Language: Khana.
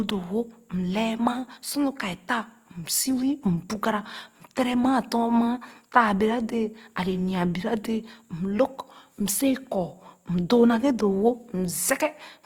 doowo m lɛɛ maa sor lo ka a taah m si wii m bugara m tere maa a tòr maa taa bira dɛɛ ale nyia bira dɛ̄ɛ̄ m lōg m si ee kɔɔ m doo naghe doo wo m seghe